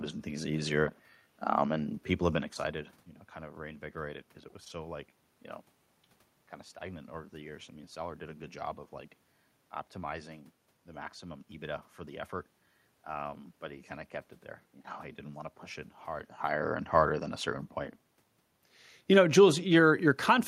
and things easier. Um, and people have been excited, you know, kind of reinvigorated because it was so like, you know, kind of stagnant over the years. I mean, Seller did a good job of like optimizing the maximum EBITDA for the effort um, but he kind of kept it there. You know, he didn't want to push it hard, higher and harder than a certain point. You know, Jules, your your confidence